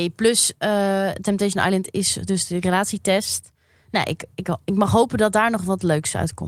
plus uh, Temptation Island is dus de relatietest. Nou, ik, ik, ik mag hopen dat daar nog wat leuks uitkomt.